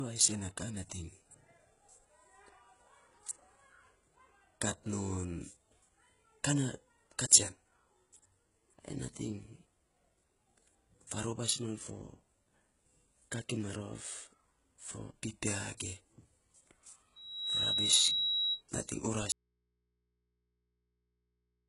a isen na ka nating kat non ka na katsian. Ai nating farubas non foka gima rof, fo pipia ge rabis nating uras